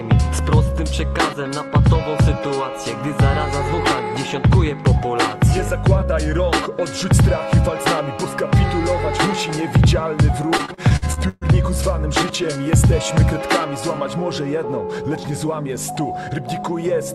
Z prostym przekazem razem patową sytuację Gdy zaraza z Wuhan dziesiątkuje populację Nie zakładaj rąk, odrzuć strach i walcz z nami Bo skapitulować musi niewidzialny wróg W piórniku zwanym życiem jesteśmy kredkami Złamać może jedną, lecz nie złamie stu Rybniku jesteśmy